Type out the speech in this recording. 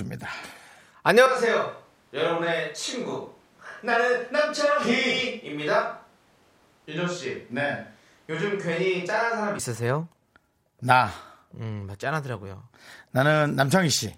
안녕하세요. 여러분의 친구. 나는 남창희입니다. 윤정 씨. 네. 요즘 괜히 짠한 사람 있으세요? 나. 음, 짠하더라고요. 나는 남창희 씨.